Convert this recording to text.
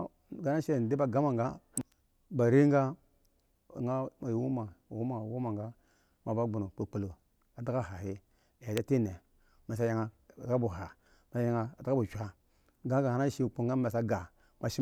moba gbono awhara an ya ne adaga aha aha, lawhara adaga awhara ari yane adaga aha lawhara daga bo ha yeni tama akpki awhara